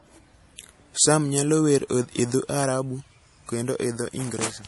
Sam nyalo wer e dho Arabu, kendo e dho Ingresa.